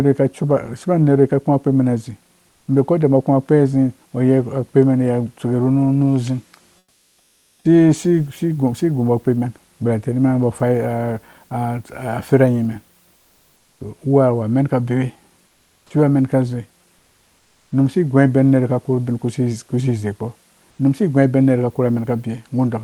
nerwika ciupa shimen nerwi ka kũ akpemen azi koda bo kũkpezi bo yei akpememen ayei atsuke ru zing. si-sigubo a kpeman belen teli bo foi a fira nyiman uwuwa awu amenka bewe shiya amen ka zei unum si guibon nerwi ka korhu bin kpi sizeikpo num guiben nerwi ka korhamen ka bowegu dagangha.